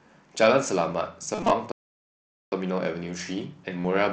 Jalan Selamat Sembawang Terminal Avenue Three and Moriah